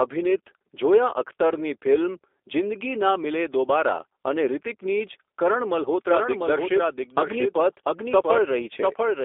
અભિનિત, ઝોયા અખ્તરની ફિલ્મ, જીંદગીના મિલે દોબારા અને હૃતિકની જ કરણ મલહોત્રા દિગ્દર્શીત, અગ્નિપથ સફળ રહી છે.